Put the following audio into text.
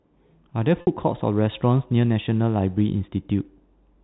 Are There Food Courts Or restaurants near National Library Institute